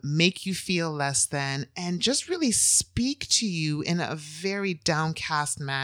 make you feel less than, and just really speak to you in a very downcast manner.